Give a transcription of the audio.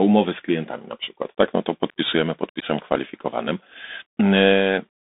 umowy z klientami na przykład, tak? No to podpisujemy podpisem kwalifikowanym. E,